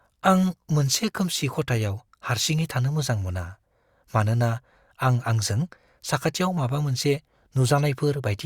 आं मोनसे खोमसि खथायाव हारसिङै थानो मोजां मोना, मानोना आं आंजों साखाथियाव माबा मोनसे नुजानायफोर बायदि